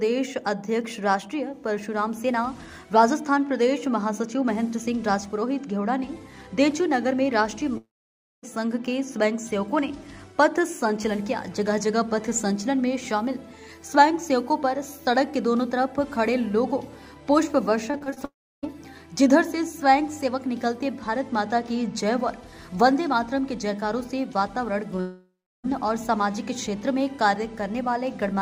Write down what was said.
प्रदेश अध्यक्ष राष्ट्रीय परशुराम सेना राजस्थान प्रदेश महासचिव महेंद्र सिंह राजपुरोहित घेवड़ा ने देचू नगर में राष्ट्रीय संघ के स्वयंसेवकों ने पथ संचलन किया जगह जगह पथ संचलन में शामिल स्वयंसेवकों पर सड़क के दोनों तरफ खड़े लोगों पुष्प वर्षा कर किए जिधर से स्वयं सेवक निकलते भारत माता की जय और वंदे मातरम के जयकारों से वातावरण गूंज और सामाजिक क्षेत्र में कार्य करने वाले गणमान्य